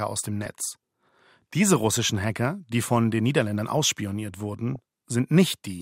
aus dem Netz. Diese russischen Hacker, die von den Niederländern ausspioniert wurden, sind nicht die,